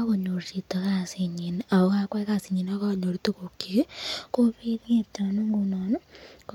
kakonyor chito kasinyin ako kakwai Kasi nyin ako kanyor tukuk